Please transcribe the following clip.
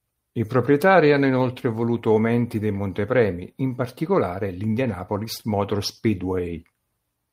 I proprietari hanno inoltre voluto aumenti dei montepremi, in particolare l'Indianapolis Motor Speedway.